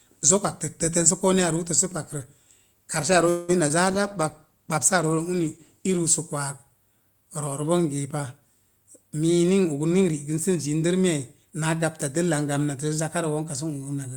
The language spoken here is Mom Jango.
zoka ak təgtə tən sə koo ne̱e̱ya ruutə sə pakrə, karshe a rooz ina zaa za gbak gbaks kaa rook uni i ruusuk waag. Ro̱'o̱r bən n gee pa. mii ni n ogən nin zim dəmeyai naa gapta dəlla n gamnattə zakarə wo̱nka sən ogənak,